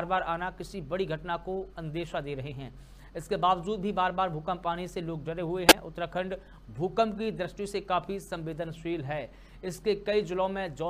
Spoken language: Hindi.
बार आना किसी बड़ी घटना को अंदेशा दे रहे हैं इसके बावजूद भी बार बार भूकंप आने से लोग डरे हुए हैं उत्तराखंड भूकंप की दृष्टि से काफ़ी संवेदनशील है इसके कई जिलों में जोन